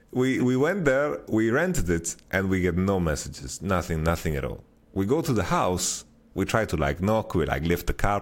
we we went there, we rented it, and we get no messages, nothing, nothing at all. We go to the house, we try to like knock, we like lift the carpet